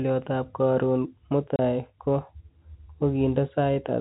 twolyot ab korun mutai ko koginde sait